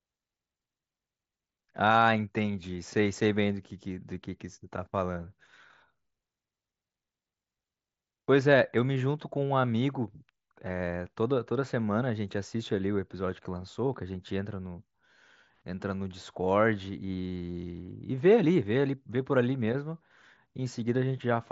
Ah, entendi. Sei, sei bem do que, que- do que que você tá falando. Pois é, eu me junto com um amigo, é, toda, toda semana a gente assiste ali o episódio que lançou, que a gente entra no, entra no Discord e, e vê ali, vê ali, vê por ali mesmo. Em seguida a gente já